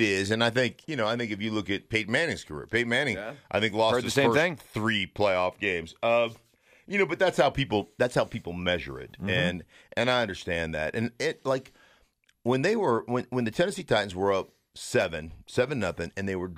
is and i think you know i think if you look at peyton manning's career peyton manning yeah. i think lost Heard the same thing three playoff games of you know but that's how people that's how people measure it mm-hmm. and and i understand that and it like when they were when when the tennessee titans were up seven, seven nothing, and they were